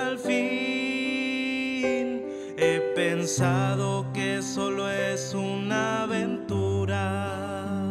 el fin. He pensado que solo es un